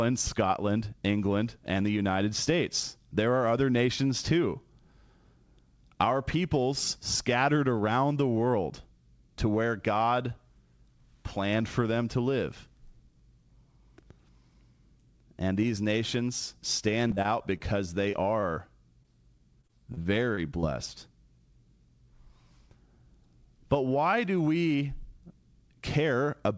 Scotland, England, and the United States. There are other nations too. Our peoples scattered around the world to where God planned for them to live. And these nations stand out because they are very blessed. But why do we care